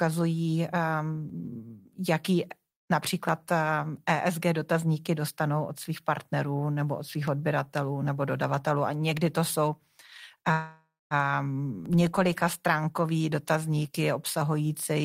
ukazují um, jaký například ESG eh, e dotazníky dostanou od svých partnerů nebo od svých odběratelů nebo dodavatelů a někdy to jsou um, několika stránkový dotazníky obsahující